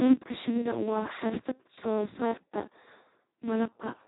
Xannaanada shinnidu waa xirfad soo saarta malabka.